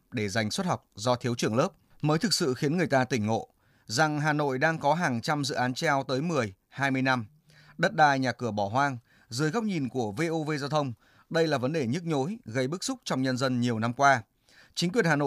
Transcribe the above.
để giành suất học do thiếu trưởng lớp mới thực sự khiến người ta tỉnh ngộ rằng Hà Nội đang có hàng trăm dự án treo tới 10, 20 năm. Đất đai nhà cửa bỏ hoang, dưới góc nhìn của VOV Giao thông, đây là vấn đề nhức nhối, gây bức xúc trong nhân dân nhiều năm qua. Chính quyền Hà Nội